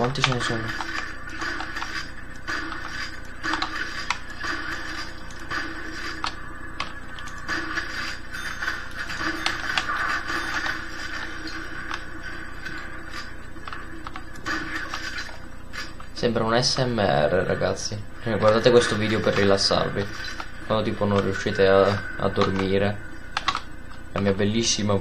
quanti ce ne sono Sembra un SMR ragazzi cioè, Guardate questo video per rilassarvi Quando tipo non riuscite a, a dormire la mia bellissima